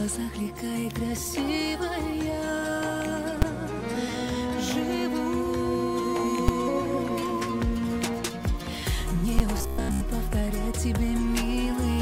глазах легкая и красивая